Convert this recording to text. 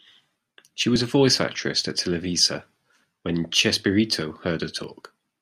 She was a voice actress at Televisa, when Chespirito heard her talk.